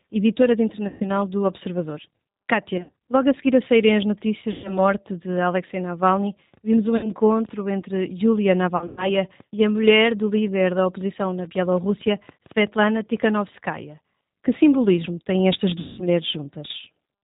editora de internacional do Observador. Kátia, logo a seguir a saírem as notícias morte de Alexei Navalny, vimos um encontro entre Yulia Navalnaya e a mulher do líder da oposição na Bielorrússia, Svetlana Tikhanovskaya. Que simbolismo têm estas duas mulheres juntas?